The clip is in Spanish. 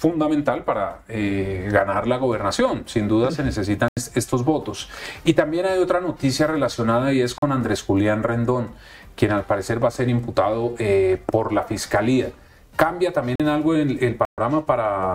fundamental para eh, ganar la gobernación. Sin duda se necesitan estos votos. Y también hay otra noticia relacionada y es con Andrés Julián Rendón, quien al parecer va a ser imputado eh, por la Fiscalía. ¿Cambia también en algo el, panorama para